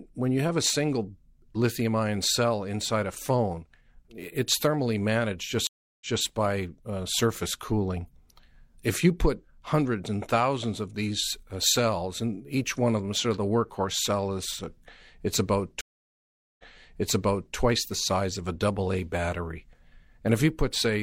when you have a single lithium ion cell inside a phone, it's thermally managed just by uh, surface cooling. If you put hundreds and thousands of these uh, cells, and each one of them, sort of the workhorse cell, is uh, it's about twice the size of a double A battery. And if you put, say,